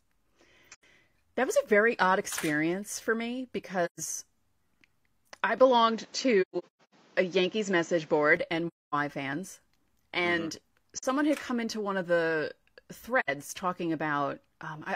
That was a very odd experience for me because I belonged to a Yankees message board, NYY fans, and mm-hmm. someone had come into one of the threads talking about. Um, I,